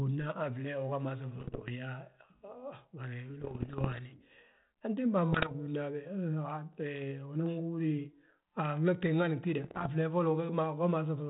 gúudna han flee uu mmasi frude. Hú yaa haa, bari wili uhoondi hani, antimbi maa gúudna habe unan gúudi a glo gtiingani gtída han flee folo uge masi